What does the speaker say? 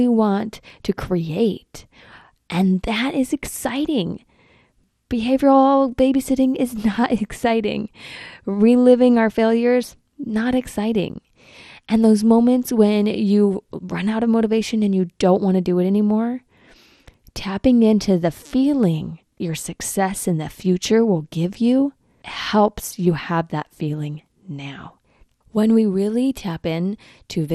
want to create? And that is exciting. Behavioral babysitting is not exciting. Reliving our failures, not exciting. And those moments when you run out of motivation and you don't want to do it anymore, tapping into the feeling your success in the future will give you helps you have that feeling now. When we really tap in to